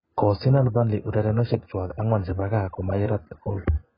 Kosindan Burnley urerenoshek chwak angwan chebo Kaa komakirat kol.